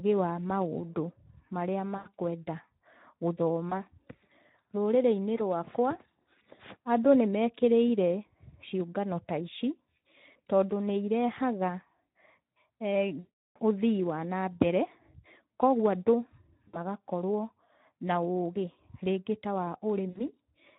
ũgĩ wa maũndũ marĩa makũenda gũthoma. Rũrĩrĩ-inĩ rũakwa andũ nĩmekĩrĩire ciũngano ta ici, tondũ nĩirehaga eh ũthii wa nambere. Kũogũo andũ magakorwo na ũgĩ, rĩngĩ ta wa ũrĩmi